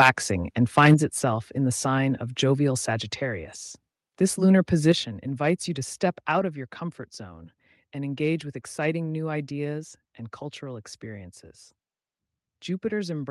waxing and finds itself in the sign of jovial Sagittarius. This lunar position invites you to step out of your comfort zone and engage with exciting new ideas and cultural experiences. Jupiter's